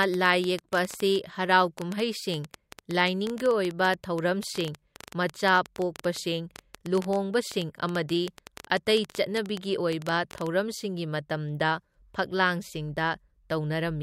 ꯂꯥꯏꯌꯦꯛꯄ ꯑꯁꯤ ꯍꯔꯥꯎ ꯀꯨꯝꯍꯩꯁꯤꯡ, ꯂꯥꯏꯅꯤꯡꯒꯤ ꯑꯣꯏꯕ ꯊꯧꯔꯝꯁꯤꯡ, ꯃꯆꯥ ꯄꯣꯛꯄꯁꯤꯡ, ꯂꯨꯍꯣꯡꯕꯁꯤꯡ, ꯑꯃꯗꯤ ꯑꯇꯩ ꯆꯠꯅꯕꯤꯒꯤ ꯑꯣꯏꯕ ꯊꯧꯔꯝꯁꯤꯡꯒꯤ ꯃꯇꯝꯗ ꯐꯛꯂꯥꯡꯁꯤꯡꯗ ꯇꯧꯅꯔꯝꯃꯤ꯫